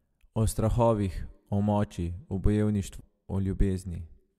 O strahovih, o moči, o bojevništvu, o ljubezni.